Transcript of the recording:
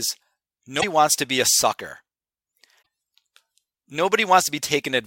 "Nobody wants to be a sucker." Nobody wants to be taken